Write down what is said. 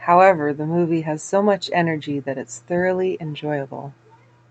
However, the movie has so much energy that it's thoroughly enjoyable.